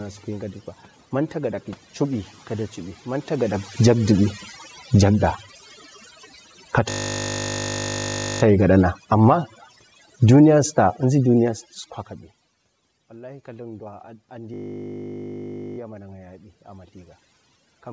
skwi ndihi ɓa man tagaɗak tswen t'ɓa, ka da tsweɓi, man ta gaɗak gekɗɓi gekda, kata ai gadana ennzi duniya sata skwakabi ama skwi ndoa andi manangaiya ɓi kakam amazliga, enzlin di man kada waya aka